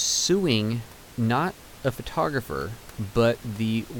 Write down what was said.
suing not a photographer, but the